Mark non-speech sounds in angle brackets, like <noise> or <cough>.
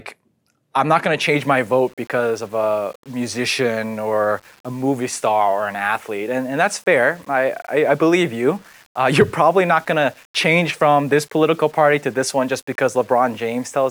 I'm not going to change my vote because of a musician or a movie star or an athlete. And, and that's fair. I, I, I believe you. Uh, <laughs> you're probably not going to change from this political party to this one just because LeBron James tells